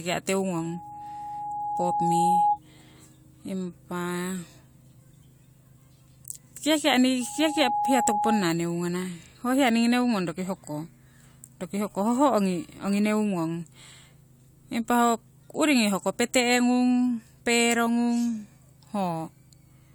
kiakia' teungong, popmi impa kiakia' nii kiakia' nii hiya toku ponna neungana. Ho hiya ningi neungong roki hoko, hoho ningi ongi neungong. Impa ho uringi hoko pete' ngung, pero ngung, hoo